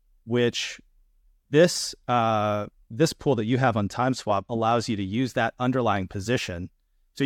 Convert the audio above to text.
which this uh, this pool that you have on TimeSwap allows you to use that underlying position. So